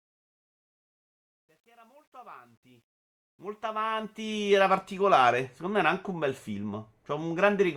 Sì. Perché era molto avanti. Molto avanti, era particolare. Secondo me era anche un bel film. Ho un grande